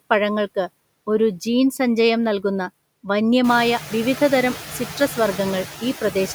പഴങ്ങൾക്ക് ഒരു ജീൻസഞ്ചയം നൽകുന്ന, വന്യമായ വിവിധതരം സിട്രസ് വർഗ്ഗങ്ങൾ ഈ പ്രദേശത്തുണ്ട്.